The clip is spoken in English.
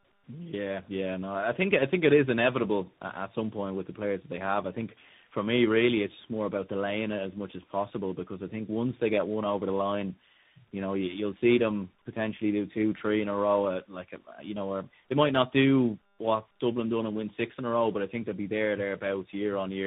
Yeah, yeah, no, I think I think it is inevitable at some point with the players that they have. I think for me, really, it's just more about delaying it as much as possible because I think once they get one over the line, you know, you, will see them potentially do two, three in a row, at like a, uh, you know, or they might not do what Dublin done and win six in a row, but I think they'll be there thereabouts year on year.